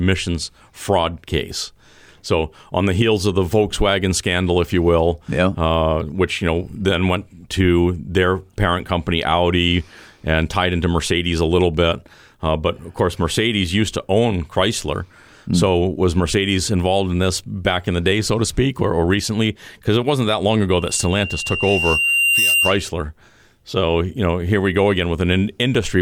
emissions fraud case. So on the heels of the Volkswagen scandal, if you will, yeah. uh, which you know then went to their parent company Audi and tied into Mercedes a little bit, uh, but of course Mercedes used to own Chrysler. Hmm. So was Mercedes involved in this back in the day, so to speak, or, or recently? Because it wasn't that long ago that Stellantis took over Fiat Chrysler. So, you know, here we go again with an in- industry